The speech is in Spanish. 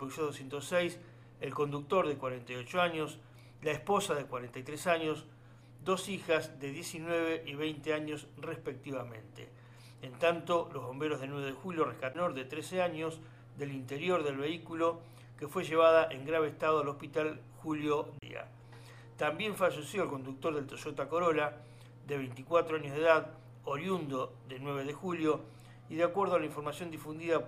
proyecto 206 el conductor de 48 años, la esposa de 43 años, dos hijas de 19 y 20 años respectivamente. En tanto, los bomberos del 9 de julio rescataron menor de 13 años del interior del vehículo que fue llevada en grave estado al hospital Julio Bedia. También falleció el conductor del Toyota Corolla, de 24 años de edad, oriundo del 9 de julio, y de acuerdo a la información difundida